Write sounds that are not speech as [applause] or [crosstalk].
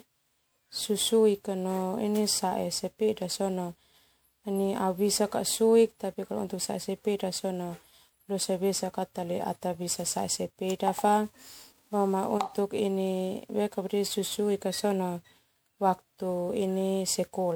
[hesitation] susuik no ini sae sepeda sona au suik alelak tapi sepeda sona losa besak au ta ini alelak boma susik ka sona waktu sekolah.